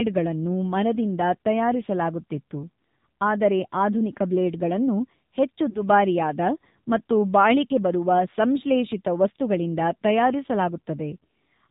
ಬ್ಲೇಡ್ಗಳನ್ನು ಮರದಿಂದ ತಯಾರಿಸಲಾಗುತ್ತಿತ್ತು, ಆದರೆ ಆಧುನಿಕ ಬ್ಲೇಡ್ಗಳನ್ನು ಹೆಚ್ಚು ದುಬಾರಿಯಾದ ಮತ್ತು ಬಾಳಿಕೆ ಬರುವ ಸಂಶ್ಲೇಷಿತ ವಸ್ತುಗಳಿಂದ ತಯಾರಿಸಲಾಗುತ್ತದೆ,